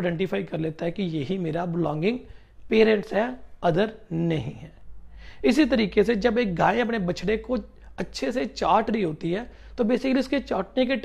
identify कर लेता है कि यही मेरा बिलोंगिंग पेरेंट्स है अदर नहीं है इसी तरीके से जब एक गाय अपने बछड़े को अच्छे से चाट रही होती है तो बेसिकली उसके चाटने के